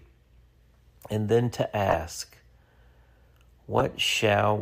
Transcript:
and then to ask, What shall